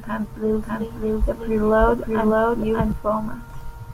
loosely, the prelude-and-fugue format.